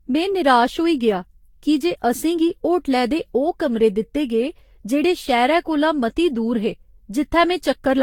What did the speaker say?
में निराश होई गेआ की जे असें गी होटलै दे ओह् कमरे दित्ते गे जेह्ड़े शैह्‌रे कोला मती दूर हे जित्थै में चक्कर